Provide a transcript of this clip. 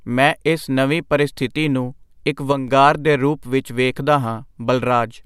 ਮੈਂ ਇਸ ਨਵੀਂ ਪਰਿਸਥਿਤੀ ਨੂੰ ਇਕ ਵੰਗਾਰ ਦੇ ਰੂਪ ਵਿਚ ਵੇਖਦਾ ਹਾਂ, ਬਲਰਾਜ.